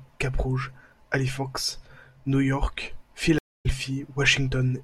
Cap-Rouge, Halifax, New York, Philadelphie, Washington